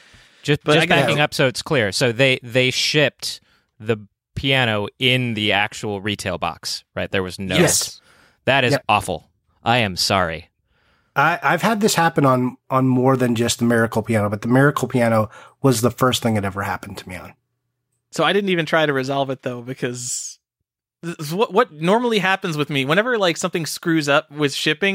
Just, but just backing up so it's clear. So they they shipped the piano in the actual retail box, right? There was no. Yes. That is yep. awful. I am sorry. I, have had this happen on on more than just the Miracle Piano, but the Miracle Piano was the first thing that ever happened to me on. So I didn't even try to resolve it though because what what normally happens with me whenever like something screws up with shipping,